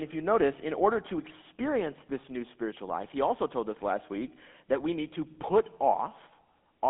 if you notice, in order to experience this new spiritual life, he also told us last week that we need to put off